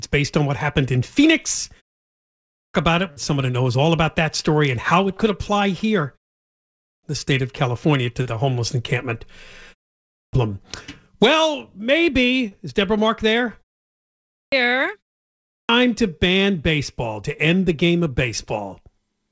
It's based on what happened in Phoenix. about it with someone who knows all about that story and how it could apply here the state of California to the homeless encampment problem. Well, maybe. Is Deborah Mark there? here. time to ban baseball, to end the game of baseball?